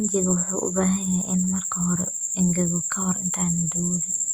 Rinjiga wuxuu u baahan yahay inuu marka hore engego ka hor intaadan daboolin.